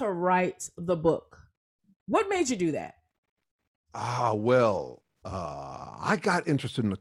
to write the book? What made you do that? Ah, well, uh, I got interested in the